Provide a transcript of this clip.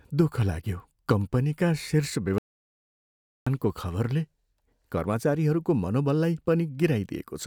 दुख लाग्यो कम्पनीका शीर्ष प्रस्थानको खबरले कर्मचारीहरूको मनोबललाई पनि गिराइदिएको